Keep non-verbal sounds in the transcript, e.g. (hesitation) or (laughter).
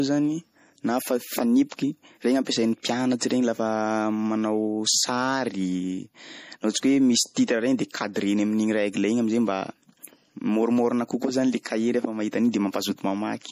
zany na fa- fanipiky, regny ampiasain'ny mpianatsy regny lafa (hesitation) manao sary, raha ohatsy ka hoe misy titre regny de cadreny amin'igny règle igny amzay mba môrimôrina kokoa zany le cahier rehefa mahita an'igny de mampatozo mamaky.